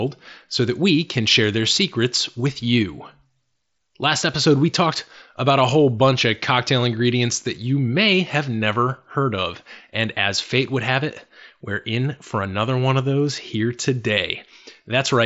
world so that we can share their secrets with you. Last episode, we talked about a whole bunch of cocktail ingredients that you may have never heard of. And as fate would have it, we're in for another one of those here today. That's